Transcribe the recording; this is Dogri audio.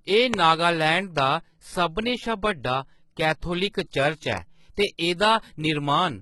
एह्‌‌ नागालैंड दा सभनें शा बड्डा कैथोलिक चर्च ऐ ते एह्‌‌‌दा निर्मान